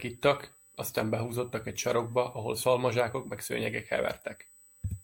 ittak, aztán behúzódtak, egy sarokba, ahol szalmazsákok meg szőnyegek hevertek.